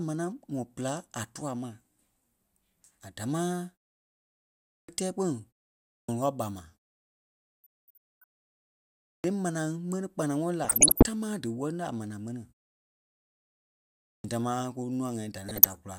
manaa ŋɔ péla a tua ma a damaa tɛɛ kpîŋ m̀oloŋ kao ɓa ma. Berei manaa mɛnii kpanaŋɔɔ la núu tamaa dí wɛlini la manaa mɛni. tamaa kúnua ŋai da ni ŋa da kula